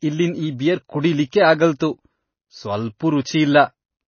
ಇಲ್ಲಿನ್ ಈ ಬಿಯರ್ ಕುಡಿಲಿಕ್ಕೇ ಆಗಲ್ತು ಸ್ವಲ್ಪೂ ರುಚಿ ಇಲ್ಲಾ